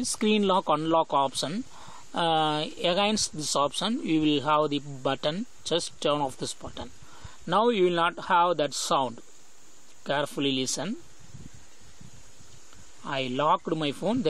screen lock unlock option uh, against this option you will have the button just turn off this button now you will not have that sound carefully listen I locked my phone